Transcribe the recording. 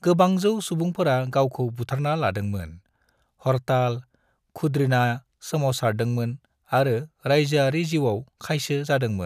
गोबांजौ सुबुंफोरा गावखौ बुथारना लादोंमोन, हरताल, खुद्रिना सोमावसारदोंमोन आरो रायजोआरि जिउआव खायसो जादोंमोन